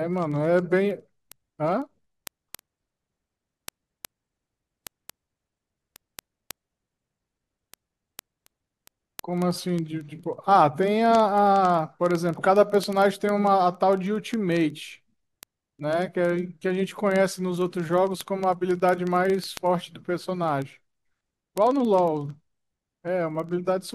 mano, é bem. Hã? Como assim? de- tipo, ah, tem a, a- Por exemplo, cada personagem tem uma a tal de Ultimate, né? Que, é- que a gente conhece nos outros jogos como a habilidade mais forte do personagem. Igual no LoL, é uma habilidade